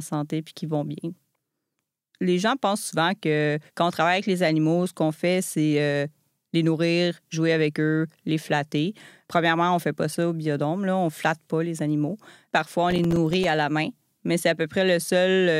santé puis qu'ils vont bien. Les gens pensent souvent que quand on travaille avec les animaux, ce qu'on fait, c'est euh, les nourrir, jouer avec eux, les flatter. Premièrement, on fait pas ça au biodome. là, on flatte pas les animaux. Parfois, on les nourrit à la main, mais c'est à peu près le seul euh,